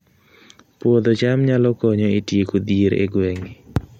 Puodho cham nyalo konyo e tieko dhier e gwenge